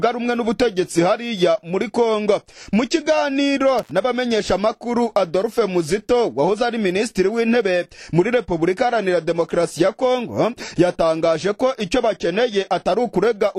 rumwe n'ubutegetsi hariya muri Kongo mu kiganiro n’abamenyeshamakuru makuru Adolphe Muzito wahoze ari minisitiri w'intebe muri Repubulika Iharanira Demokarasi ya Kongo yatangaje ko icyo bakeneye atari ukurega u